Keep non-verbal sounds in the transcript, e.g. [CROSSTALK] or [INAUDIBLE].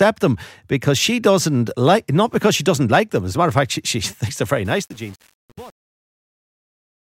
them because she doesn't like, not because she doesn't like them. As a matter of fact, she, she [LAUGHS] thinks they're very nice, the jeans, but because